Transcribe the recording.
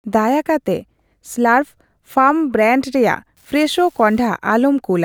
ᱫᱟᱭᱟ ᱠᱟᱛᱮ ᱥᱞᱟᱨᱨᱯ ᱯᱷᱟᱨᱢ ᱵᱨᱟᱱᱰ ᱨᱮᱭᱟᱜ ᱯᱷᱨᱮᱥᱷᱳ ᱠᱚᱱᱰᱦᱟ ᱟᱞᱚᱢ ᱠᱩᱞᱟ